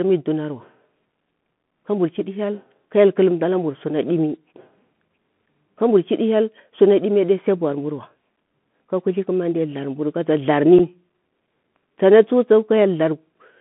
wami dunarwa kabur chidi hyel kahyel ƙalumta lamburu su ɗimi ade si a ɓau burwa ka kuthi ƙamade tharni kata tharmbun